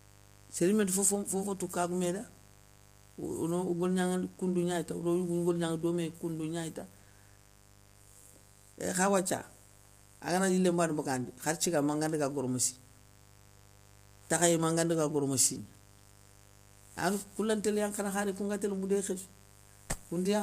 séré yimé nti fofom fofotou kagoumé da, woyrono ogolignaŋa koundou gnay ta odo yougou ngolignanŋa doméya koundou gnay ta. Eééh kha wathia, angana yilé mbané bagandi khar thiga manga daga gor mossi, takhayé manga daga gor mossigna anŋetou koulanti télé yankhana kharé koun nga télé boudé khéssou, kounte ya